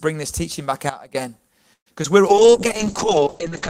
bring this teaching back out again. Because we're all getting caught in the